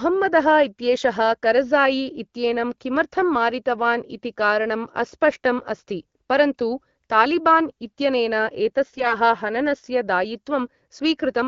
मोहम्मदः इत्येषः करज़ायि इत्येनं किमर्थम् मारितवान् इति कारणम् अस्पष्टम् अस्ति, परन्तु तालिबान् इत्यनेन एतस्याः हननस्य दायित्वं स्वीकृतम्